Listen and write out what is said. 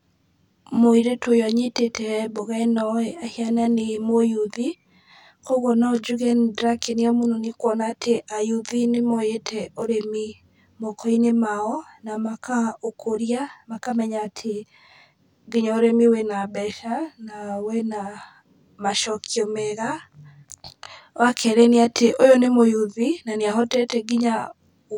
mũirĩtu ũyũ anyitĩte mboga ĩno ahĩana nĩ mũyuthi, koguo no njuge nĩ ndĩrakena mũno nĩ kuona atĩ ayuthi nĩ moete ũrĩmi moko-inĩ mao na makaũkũria makamenya atĩ nginya ũrĩmi wĩna mbeca na wĩna macokio mega. Wa kerĩ nĩ atĩ ũyũ nĩ mũyuthi na nĩ ahotete nginya